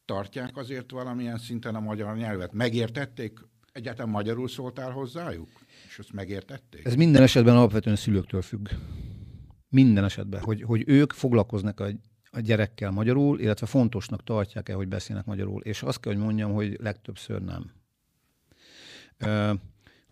tartják azért valamilyen szinten a magyar nyelvet. Megértették? Egyetem magyarul szóltál hozzájuk? És ezt megértették? Ez minden esetben alapvetően szülőktől függ. Minden esetben, hogy, hogy ők foglalkoznak a a gyerekkel magyarul, illetve fontosnak tartják-e, hogy beszélnek magyarul. És azt kell, hogy mondjam, hogy legtöbbször nem. Ö,